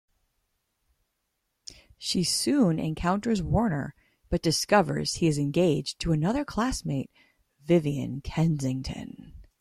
She soon encounters Warner, but discovers he is engaged to another classmate, Vivian Kensington.